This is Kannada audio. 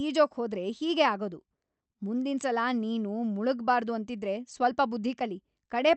ಈಜೋಕ್‌ ಹೋದ್ರೆ ಹೀಗೇ ಆಗೋದು. ಮುಂದಿನ್ಸಲ ನೀನ್‌ ಮುಳುಗ್ಬಾರ್ದು ಅಂತಿದ್ರೆ ಸ್ವಲ್ಪ ಬುದ್ಧಿ ಕಲಿ, ಕಡೇ